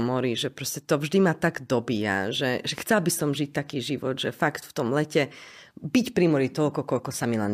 mori, že proste to vždy ma tak dobíja, že, že chcela by som žiť taký život, že fakt v tom lete byť pri mori toľko, koľko sa mi len